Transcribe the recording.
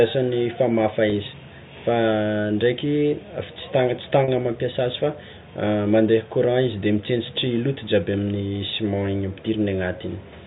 asan'ny famafa izy fa ndraiky afa tsy tagnana mampiasa azy fa mande courant izy de mitsentsitry loto jiaby amin'ny ciment igny ampidirigny agnatiny.